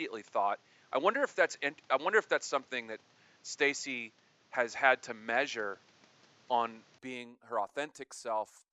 thought, I wonder if that's in- I wonder if that's something that Stacy has had to measure on being her authentic self